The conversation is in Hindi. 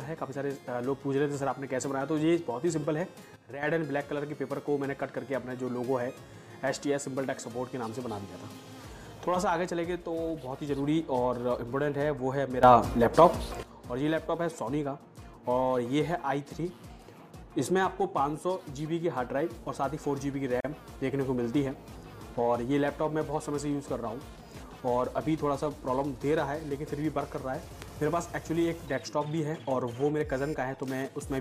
है काफ़ी सारे लोग पूछ रहे थे सर आपने कैसे बनाया तो ये बहुत ही सिंपल है रेड एंड ब्लैक कलर के पेपर को मैंने कट करके अपना जो लोगो है S T simple tax support के नाम से बना दिया था थोड़ा सा आगे चले गए तो बहुत ही ज़रूरी और इम्पोर्टेंट है वो है मेरा लैपटॉप और ये लैपटॉप है सोनी का और ये है आई थ्री इसमें आपको 500 सौ की हार्ड ड्राइव और साथ ही 4 GB की रैम देखने को मिलती है और ये लैपटॉप मैं बहुत समय से यूज़ कर रहा हूँ और अभी थोड़ा सा प्रॉब्लम दे रहा है लेकिन फिर भी वर्क कर रहा है मेरे पास एक्चुअली एक डेस्कटॉप भी है और वो मेरे कज़न का है तो मैं उसमें